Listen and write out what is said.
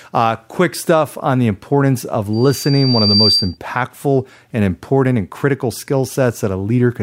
uh, quick stuff on the importance of listening, one of the most impactful and important and critical skill sets that a leader could